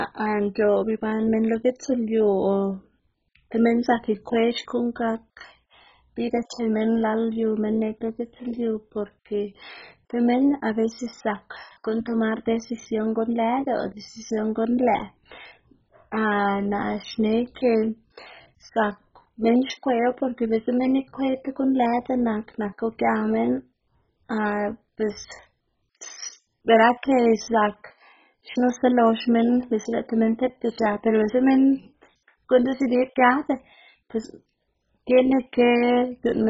nc̲h̲oꞌb iban minn lo gitslyu o tib minn zak ikweꞌ xkuꞌn gak vida chen minn lal yu minn neꞌg lo gitslyu porke tib minnn aveces zak guꞌnn tomar decisión guꞌn lëd o decisión guꞌn lëꞌ naꞌ xne ke zak minn xkweꞌwu porke biꞌltsa minn ikweꞌ ti guꞌn lëda nak, naku gia minn pues verá ke zak xnusa lox minn, biꞌltsa lë ti minn tipa c̲h̲a biꞌltsa minn guꞌnn decidir giada pues tiene ke c̲h̲uꞌnn